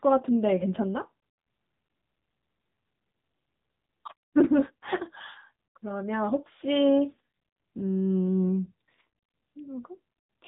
것 같은데 괜찮나? 그러면 혹시, 음, 필러